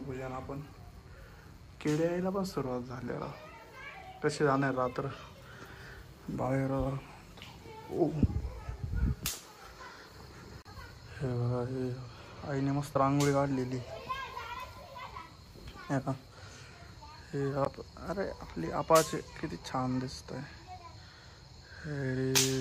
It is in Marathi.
लक्ष्मीपूजन आपण केळी यायला पण सुरुवात झालेला कशी जाणार रात्र बाहेर ओ आईने मस्त रांगोळी काढलेली हे आप अरे आपली आपाचे किती छान दिसत आहे इज